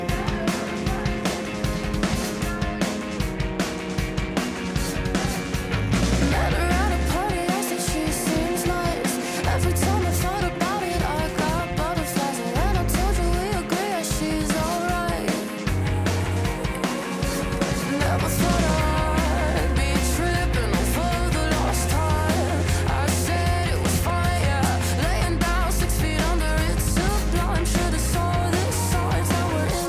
I was